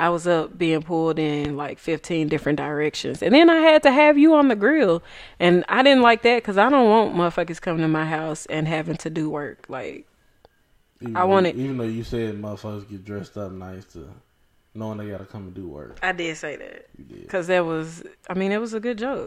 I was up being pulled in like 15 different directions. And then I had to have you on the grill. And I didn't like that because I don't want motherfuckers coming to my house and having to do work. Like, even, I wanted. Even though you said motherfuckers get dressed up nice to knowing they got to come and do work. I did say that. Because that was, I mean, it was a good joke